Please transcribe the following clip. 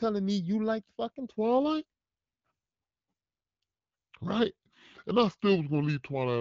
telling me you like fucking Twilight? Right? And I still was gonna leave Twilight